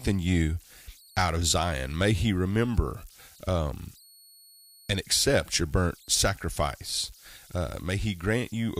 you out of Zion. May he remember um, and accept your burnt sacrifice. Uh, may He grant you